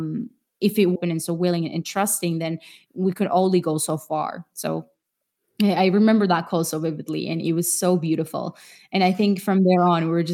if it open and so willing and trusting then we could only go so far so I remember that call so vividly and it was so beautiful. And I think from there on, we are just